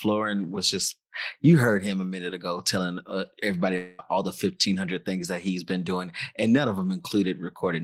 Florin was just. You heard him a minute ago telling uh, everybody all the 1500 things that he's been doing, and none of them included recording